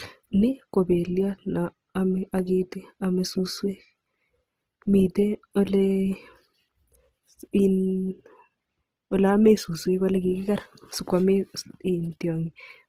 Ni ko beliot ne aketi, ne amei suswek. Mitei in oleomei suswek olekikiker sikwame